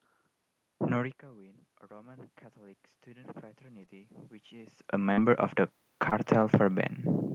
Norica Wien, a Roman Catholic student fraternity, which is a member of the Cartellverband.